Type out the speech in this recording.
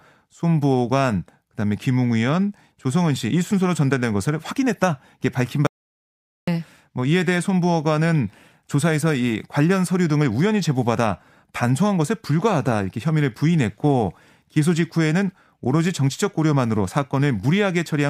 손보관 그다음에 김웅 의원, 조성은 씨 이 순서로 전달된 것을 확인했다 이게 밝힌 바 네. 뭐 이에 대해 손보관은 조사에서 이 관련 서류 등을 우연히 제보받아 반송한 것에 불과하다 이렇게 혐의를 부인했고 기소 직후에는 오로지 정치적 고려만으로 사건을 무리하게 처리한